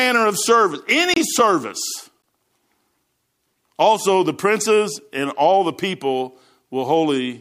manner of service, any service. Also, the princes and all the people will holy